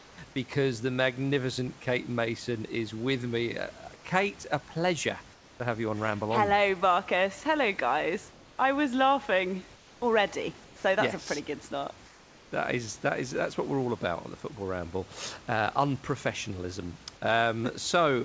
because the magnificent Kate Mason is with me. Uh, Kate, a pleasure to have you on Ramble On. Hello, Marcus. Hello, guys. I was laughing already, so that's yes. a pretty good start. That is that is that's what we're all about on the football ramble, uh, unprofessionalism. Um, so.